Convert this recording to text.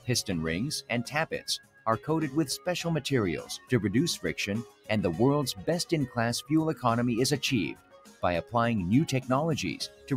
piston rings, and tappets are coated with special materials to reduce friction and the world's best-in-class fuel economy is achieved by applying new technologies to